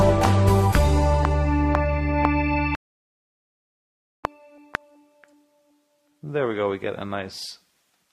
There we go, we get a nice